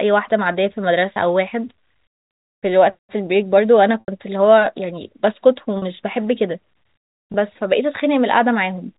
اي واحده معديه في المدرسه او واحد في الوقت البريك برضو وانا كنت اللي هو يعني بسكت ومش بحب كده بس فبقيت اتخانق من القعده معاهم